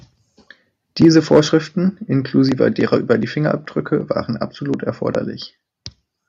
Diese Vorschriften, inklusive derer über die Fingerabdrücke, waren absolut erforderlich.